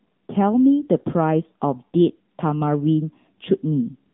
tell me the price of Date Tamarind Chutney